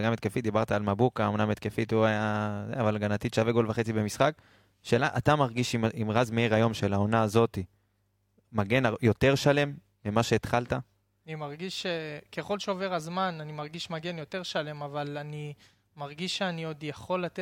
וגם התקפית, דיברת על מבוקה, אמנם התקפית הוא היה, אבל הגנתית שווה גול וחצי במשחק. שאלה, אתה מרגיש עם, עם רז מאיר היום של העונה הזאתי, מגן יותר שלם ממה שהתחלת? אני מרגיש אה, ככל שעובר הזמן, אני מרגיש מגן יותר שלם, אבל אני... מרגיש שאני עוד יכול לתת